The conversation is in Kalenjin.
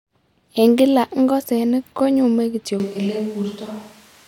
Eng' kila ng'osenik konyume kityok eleburtoi